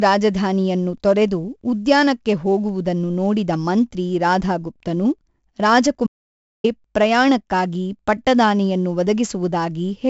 ರಾಜಧಾನಿಯನ್ನು ತೊರೆದು ಉದ್ಯಾನಕ್ಕೆ ಹೋಗುವುದನ್ನು ನೋಡಿದ ಮಂತ್ರಿ ರಾಧಾಗುಪ್ತನು, ರಾಜಕುಮಾರನಿಗೆ ಪ್ರಯಾಣಕ್ಕಾಗಿ ಪಟ್ಟದಾನೆಯನ್ನು ಒದಗಿಸುವುದಾಗಿ